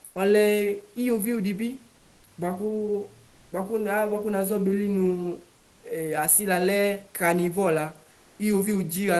ɔlɛ ɩwovɩʋ dɩbɩ bʋakʋ bʋakʋ naʒɔ beli nʋ ee asɩla lɛ kanivɔr la ɩwovɩʋ dʒɩ ya